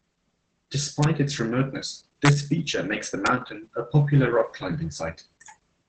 Despite its remoteness, this feature makes the mountain a popular rock climbing site.